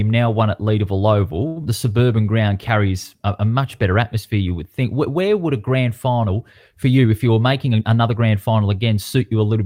now one at Leederville Oval. The suburban ground carries a, a much better atmosphere, you would think. W- where would a grand final for you, if you were making a, another grand final again, suit you a little